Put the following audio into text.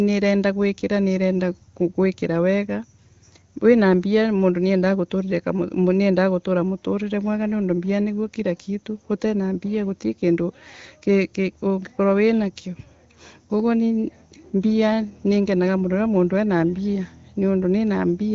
nirenda guikira nirenda guikira wega. wina mbia mundu riendaga guturire niendaga gutura muturire mwega niundu mbia niguo kira kitu. gitena mbia guti kindu ki ungikorwa utenakio. koguo mbia ningenaga muno mundu ena mbia niundu nina mbia